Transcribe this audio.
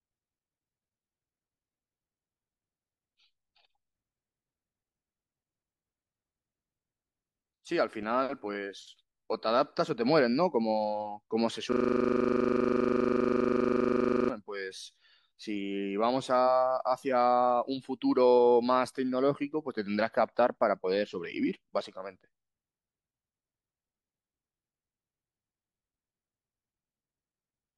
Sí, al final, pues, o te adaptas o te mueren, ¿no? Como, como se suele comen, pues, si vamos a- hacia un futuro más tecnológico, pues te tendrás que adaptar para poder sobrevivir, básicamente.